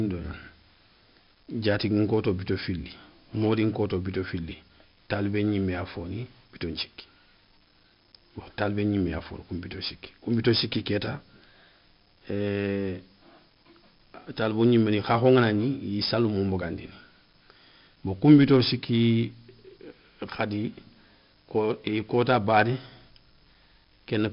gnani, diatigui nkoto bito fili, modi nkoto bito fili, talibé gnimé ya foni bito nthiki. Talibé gnimé ya foni kou nbito sikki, kou nbito sikki kéta, ééé talibo gniméni khakho ngana gni iyi salimo nbagandini, bon kou nbito sikki khadi kota bané, kéna